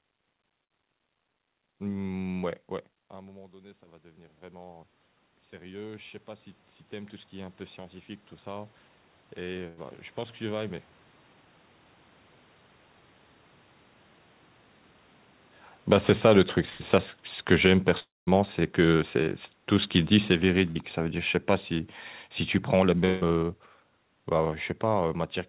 Mm, ouais, ouais. À un moment donné, ça va devenir vraiment sérieux. Je sais pas si, si t'aimes tout ce qui est un peu scientifique, tout ça. Et euh, bah, je pense que tu vas aimer. Bah, c'est ça le truc. C'est ça ce ce que j'aime personnellement, c'est que c'est c'est- tout ce qu'il dit, c'est véridique. Ça veut dire, je sais pas si si tu prends la même, euh, bah, je sais pas, euh, matière